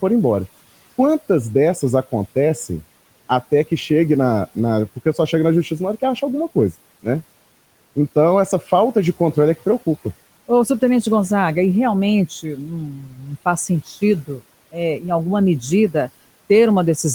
foram embora. Quantas dessas acontecem até que chegue na, na Porque só chega na justiça na hora que acha alguma coisa, né? Então, essa falta de controle é que preocupa. Ô, subtenente Gonzaga, e realmente hum, hum, faz sentido, é, em alguma medida, ter uma